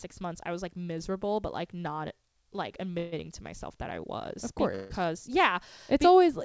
six months I was like miserable, but like not like admitting to myself that I was. Of course. Because yeah. It's be- always